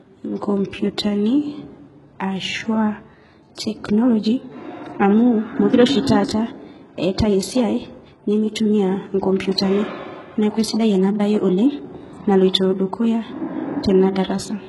nkomputani ashu technology amu mekute oshi taata eetae esiai nimitumia inkomputani neaku sidai enasia oleng naloito dukuya tenadarasa.